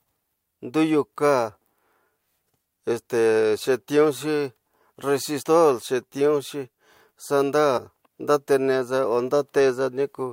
ñnduyu kaa este xetivuxi resistol xetivuxi xanda ndatexexa o ndatex ñku